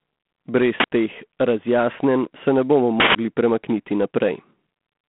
Brez teh razjasnjenj se ne bomo mogli premakniti naprej.